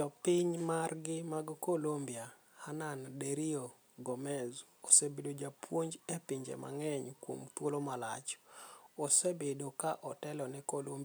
Jopiny margi mag Colombia, Hernan Dario Gomez, osebedo japuonj e pinje mang'eny kuom thuolo malach, osebedo ka otelo ne Colombia